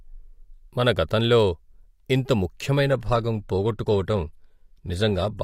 మన గతంలో ఇంత ముఖ్యమైన భాగం పోగొట్టుకోవటం నిజంగా